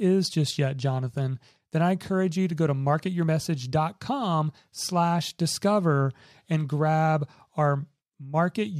is just yet, Jonathan, then I encourage you to go to marketyourmessage.com slash discover and grab our market